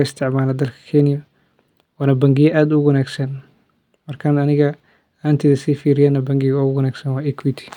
lagaisticmaalo Kenya waan bangiya aad uwanaagsan. Marka ani ahaantey sifiiryo neh bangiga uguwanaagsan waa equity.